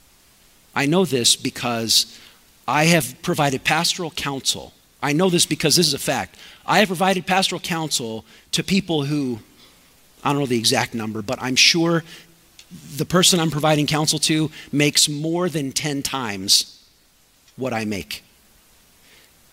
I know this because I have provided pastoral counsel. I know this because this is a fact. I have provided pastoral counsel to people who, I don't know the exact number, but I'm sure the person I'm providing counsel to makes more than 10 times what I make